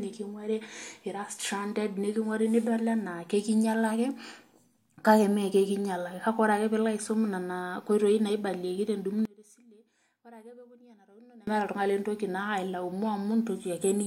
nikingwari ira strunded nidol ana ekinyala ake ,kake mee ekinyala kake ore pee ilo aisuma nena koitoi naibalieki tendumunoto esile ,ore ake pee eponunui aaya nena tokiting inonok nemeeta naa oltungani lintoki ailaumu amu entoki ake